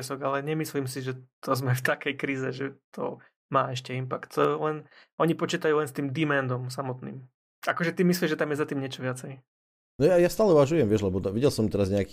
piesok, ale nemyslím si, že to sme v takej kríze, že to má ešte impact. Len, oni počítajú len s tým demandom samotným. Akože ty myslíš, že tam je za tým niečo viacej. No ja, ja stále vážujem, vieš, lebo videl som teraz